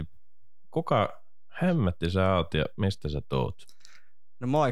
kuka hemmetti sä oot ja mistä sä tuut? No moikka,